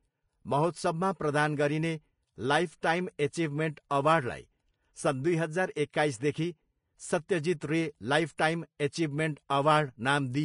महोत्सवमा प्रदान गरिने लाइफटाइम एचिभमेन्ट अवार्डलाई सन् दुई हजार एक्काइसदेखि 'Satyajit Ray lifetime achievement award' नाम